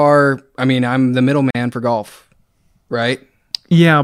our, I mean, I'm the middleman for golf, right? Yeah,